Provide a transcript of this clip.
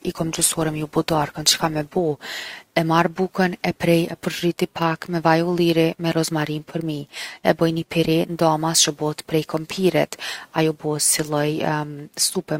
i kom gjys’ ore me ju bo darkën. çka me bo? E marr bukën e prej, e përzhiti pak me vaj ulliri me rozmarinë përmi. E boj ni pire ndamas që bohet prej kompirit. Ajo bohet si lloj supe